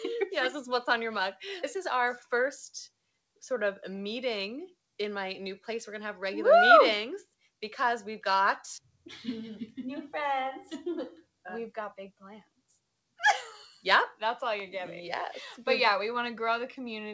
both. Yes, this is what's on your mug. This is our first sort of meeting in my new place. We're gonna have regular Woo! meetings because we've got new friends. We've got big plans. Yep. That's all you're getting. Yes. But yeah, we want to grow the community